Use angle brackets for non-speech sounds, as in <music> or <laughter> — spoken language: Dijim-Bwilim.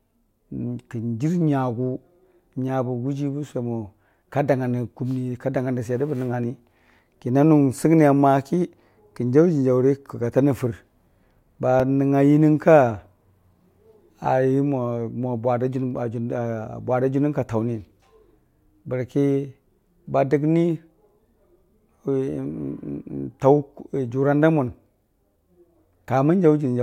kən jiir nyagʊ n'nyabə gujii bən sʊwe mo ka dangngən rə kumnii ka dangngən rə swiyer də bənnəngngani, kə nanʊ n'səngni ainaki kən jaʊ jəni jaʊri ka tanən fɨr ba nəngnga yənɨngka <hesitation> mo mo bwada <hesitation> mo bwada jʊnən ka təuni bər ki ba dəkni <hesitation> n'taʊ jʊran daimʊn, kamən jaʊ jənii